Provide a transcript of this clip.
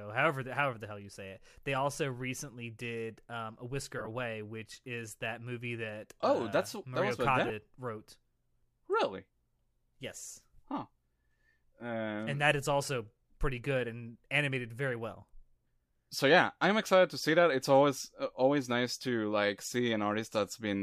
however the, however the hell you say it, they also recently did um, A Whisker Away, which is that movie that oh uh, that's Mari Okada wrote. Really? Yes. Huh. Um, and that is also pretty good and animated very well so yeah, I'm excited to see that. It's always uh, always nice to like see an artist that's been